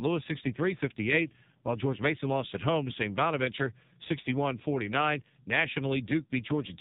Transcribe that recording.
Louis 63 58, while George Mason lost at home to St. Bonaventure 61 49. Nationally, Duke beat Georgia